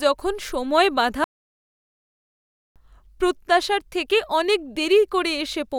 যখন সময়ে বাঁধা প্রত্যাশার থেকে অনেক দেরি করে এসে